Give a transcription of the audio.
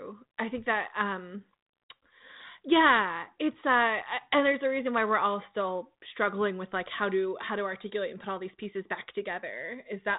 I think that um yeah it's uh and there's a reason why we're all still struggling with like how to how to articulate and put all these pieces back together is that